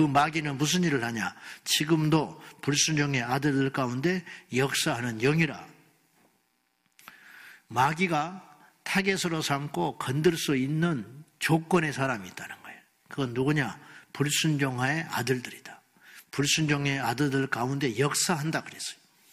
마귀는 무슨 일을 하냐? 지금도 불순종의 아들들 가운데 역사하는 영이라. 마귀가 타겟으로 삼고 건들 수 있는 조건의 사람이 있다는 거예요. 그건 누구냐? 불순종의 아들들이다. 불순종의 아들들 가운데 역사한다 그랬어요.